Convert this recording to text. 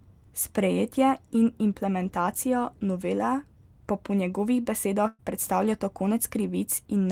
Sprejetje in implementacija novele pa po njegovih besedah predstavljata konec krivic in